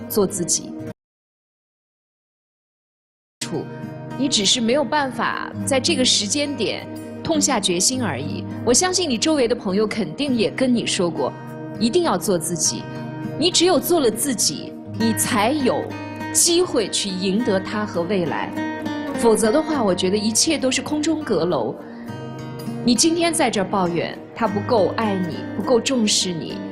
做自己。楚，你只是没有办法在这个时间点痛下决心而已。我相信你周围的朋友肯定也跟你说过，一定要做自己。你只有做了自己，你才有机会去赢得他和未来。否则的话，我觉得一切都是空中阁楼。你今天在这抱怨他不够爱你，不够重视你，